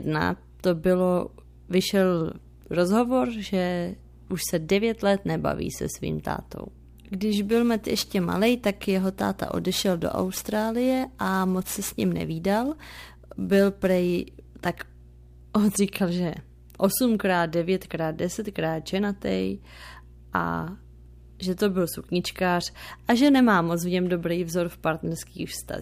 to bylo, vyšel rozhovor, že už se 9 let nebaví se svým tátou. Když byl Met ještě malý, tak jeho táta odešel do Austrálie a moc se s ním nevídal. Byl prej, tak on říkal, že 8x, 9x, 10x ženatej a že to byl sukničkář a že nemá moc v něm dobrý vzor v partnerských